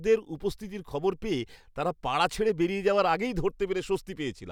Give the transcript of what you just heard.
উপস্থিতির খবর পেয়ে তারা পাড়া ছেড়ে বেরিয়ে যাওয়ার আগেই ধরতে পেরে স্বস্তি পেয়েছিলাম।